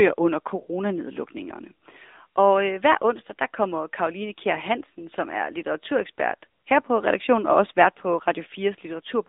under coronanedlukningerne. Og øh, hver onsdag, der kommer Karoline Kjær Hansen, som er litteraturekspert her på redaktionen, og også vært på Radio 4's litteraturprogram